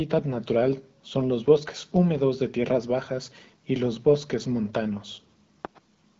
hábitat natural son los bosques húmedos de tierras bajas y los bosques montanos.